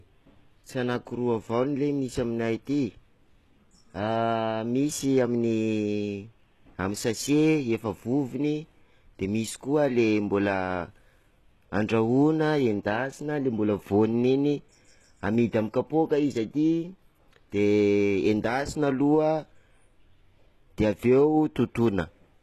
tsy anakiroa avao ley misy aminay aty, misy amin'ny amy sase efa vovony, misy koa le mbola andrahoana, endasina le mbola voaniny iny, amidy amin'ny kapoaka izy aty de endasina aloha de avy eo tontoina.